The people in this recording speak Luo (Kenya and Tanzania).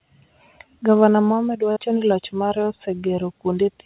Gavana Mohamud wacho ni loch mare osegero kuonde